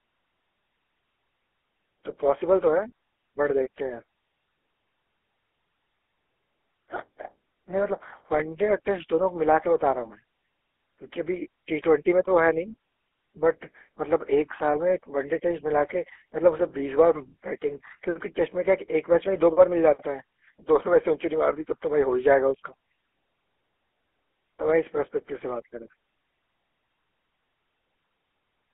तो पॉसिबल तो है बट देखते हैं नहीं मतलब वनडे और टेस्ट दोनों को मिला के बता रहा हूँ मैं क्योंकि अभी टी ट्वेंटी में तो है नहीं बट मतलब एक साल में वनडे टेस्ट मिला के मतलब उसे बीस बार बैटिंग क्योंकि टेस्ट में क्या है कि एक मैच में ही दो बार मिल जाता है दोनों में सेंचुरी मार दी तब तो भाई हो ही जाएगा उसका तो मैं इस परस्पेक्टिव से बात कर रहा